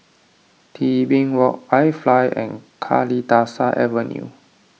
Tebing Walk iFly and Kalidasa Avenue